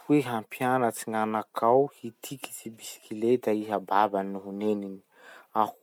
hoe hampianatsy gn'anakao hitikitsy bisikeleta iha babany noho neniny. Ahoa